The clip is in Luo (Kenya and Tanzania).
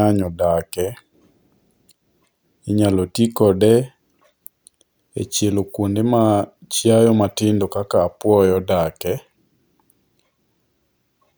yany odakie. Inyalo ti kode e chielo kuonde ma chiayo matindo kaka apuoyo odakie.